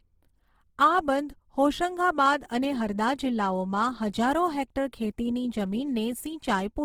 આ બંધ હોશંગાબાદ અને હરદા જિલ્લાઓમાં હજારો હેક્ટર ખેતીની જમીનને સિંચાઈ